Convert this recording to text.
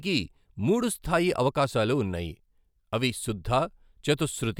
మూడు స్థాయి అవకాశాలు ఉన్నాయి, అవి శుద్ద, చతుశ్రుతి,